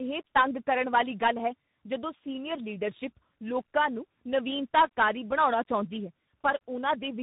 ਇਹ ਤੰਗ ਕਰਨ ਵਾਲੀ ਗੱਲ ਹੈ ਜਦੋਂ ਸੀਨੀਅਰ ਲੀਡਰਸ਼ਿਪ ਲੋਕਾਂ ਨੂੰ ਨਵੀਨਤਾਕਾਰੀ ਬਣਾਉਣਾ ਚਾਹੁੰਦੀ ਹੈ ਪਰ ਉਨ੍ਹਾਂ ਦੇ